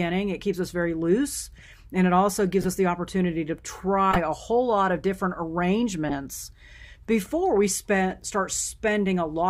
beginning, it keeps us very loose and it also gives us the opportunity to try a whole lot of different arrangements before we start spending a lot